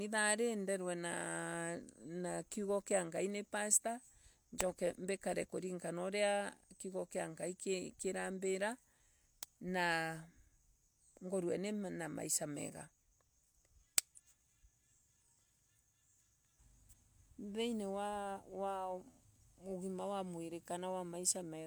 kanithari. nderwe na kiugo kia ngai ni pastor njoke mbikare kuringana na uria kiugo kia ngai kirambira na ngorwe nina maisha mega. thiini wa maisha mega kana mwili mwega